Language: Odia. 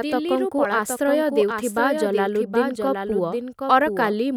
ଦିଲ୍ଲୀରୁ ପଳାତକଙ୍କୁ ଆଶ୍ରୟ ଦେଉଥିବା ଜଲାଲୁଦ୍ଦିନ୍‌ଙ୍କ ପୁଅ